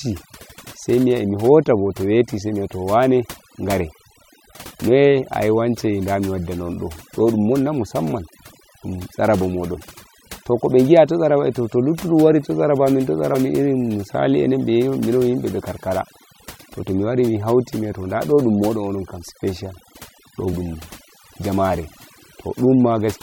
to weti weli miyi'a wane gere go numman, na musamman to luttudum gari to sterabe to to mi wari mi hauti durmen on speca dun me